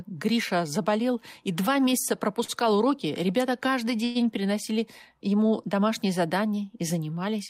Гриша заболел и два месяца пропускал уроки, ребята каждый день приносили ему домашние задания и занимались.